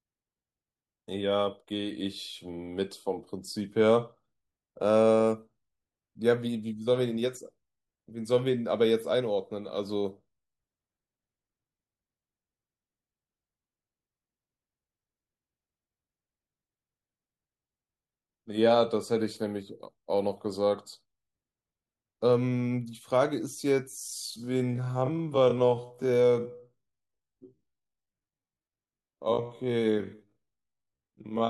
Ja, gehe ich mit vom Prinzip her. Äh, ja, wie, wie sollen wir ihn jetzt, wen sollen wir ihn aber jetzt einordnen? Also, ja, das hätte ich nämlich auch noch gesagt. Ähm, die Frage ist jetzt, wen haben wir noch, der, okay,